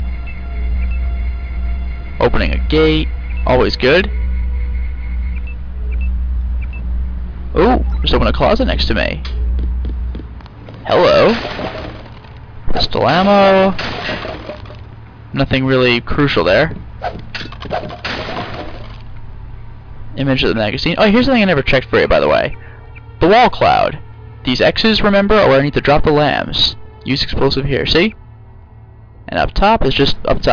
Opening a gate, always good. Oh, there's someone in a closet next to me. Hello. Pistol ammo. Nothing really crucial there. Image of the magazine. Oh, here's something I never checked for you, by the way. The wall cloud. These X's, remember, are where I need to drop the LAMs. Use explosive here, see? And up top is just up